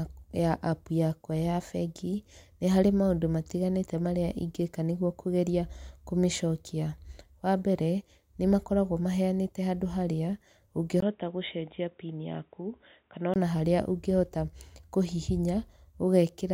ya app yakwa ya bengi, nĩ harĩ maũndũ matiganĩte marĩa ingĩka nĩguo kũgeria kũmĩcokia. Wa mbere, nĩ makoragwo maheanĩte handũ harĩa, ũngĩhota gũcenjia pini yaku, kana ona harĩa ũngĩhota kũhihinya, ũgekĩra